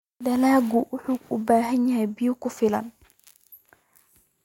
Dalaggu wuxuu u baahan yahay biyo ku filan.